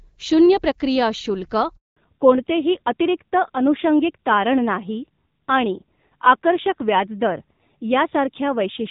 शून्य प्रक्रिया शुल्क, कोणतेही अतिरिक्त अनुषंगिक तारण नाही आणि आकर्षक व्याजदर यासारख्या